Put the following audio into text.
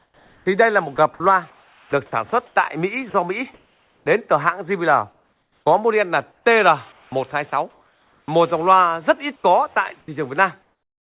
Thì đây là một cặp loa được sản xuất tại Mỹ do Mỹ đến từ hãng JBL. Có model là TR126, một dòng loa rất ít có tại thị trường Việt Nam.